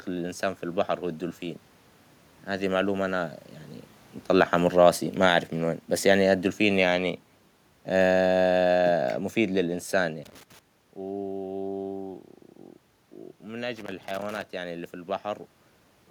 للإنسان في البحر هو الدولفين, هذي معلومة انا اا- يعني مطلعها من راسي ما أعرف من وين, بس يعني الدولفين يعني, مفيد للإنسان, يعني و و من أجمل الحيوانات يعني إللي في البحر,